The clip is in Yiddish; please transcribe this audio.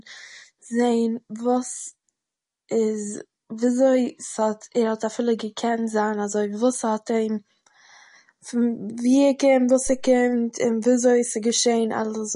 זעהן וואס איז- וויאזוי ס'האט- ער האט אפילו געקענט זיין אזוי, וואס האט אים צו- ווי ער קען, וואס ער קען און וויאזוי ס'איז געשען אלעס